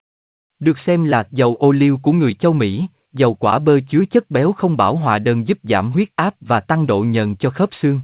Được xem là dầu ô liu của người châu Mỹ, dầu quả bơ chứa chất béo không bảo hòa đơn giúp giảm huyết áp và tăng độ nhờn cho khớp xương.